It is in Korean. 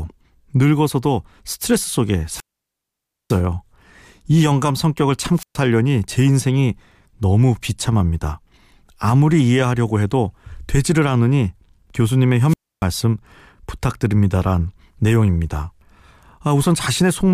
늙어서도 스트레스 속에 있어요. 이 영감 성격을 참고 살려니 제 인생이 너무 비참합니다. 아무리 이해하려고 해도 되지를 않으니 교수님의 말씀 부탁드립니다란 내용입니다. 아, 우선 자신의